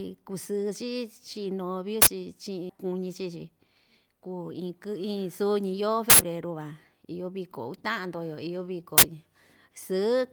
kusɨɨ‑chi chii noviu‑chi chiꞌin ra‑kuñi chii‑chi kuu iin kɨ iin suñi yoo febreru van iyo viko uta'an ndoyo iyo viko sɨɨ